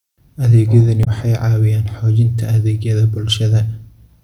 Adeegyadani waxay caawiyaan xoojinta adeegyada bulshada.